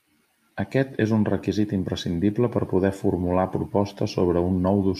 Aquest és un requisit imprescindible per poder formular proposta sobre un nou